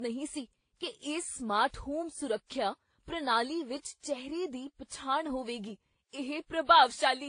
ਨਹੀਂ ਸੀ ਕੀ ਇਸ ਸਮਾਰਟ ਹੋਮ ਸੁਰੱਖਿਆ ਪ੍ਰਣਾਲੀ ਵਿੱਚ ਚਿਹਰੇ ਦੀ ਪਛਾਣ ਹੋਵੇਗੀ। ਇਹ ਪ੍ਰਭਾਵਸ਼ਾਲੀ